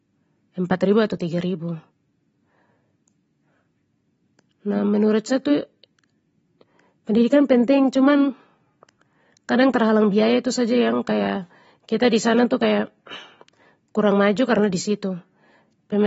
empat ribu atau tiga ribu. Nah menurut sa tu pendidikan penting cuman kadang terhalang biaya itu saja yang kaya kita disana tu kaya kurang maju karna disitu,